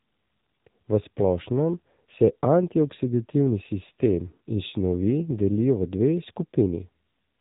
V splošnem se antioksidativni sistemi in snovi delijo v dve skupini.